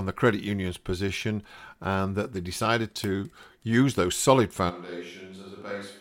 on the credit union's position and that they decided to use those solid foundations as a base for